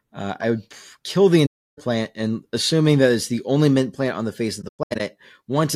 uh, I would kill the plant, and assuming that it's the only mint plant on the face of the planet, once